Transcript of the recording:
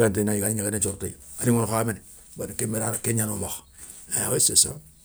yani tane i nan yigandé nthioro téye aliŋono kha méné, kenbiré kégnano makha. ah wéyi c'est ça.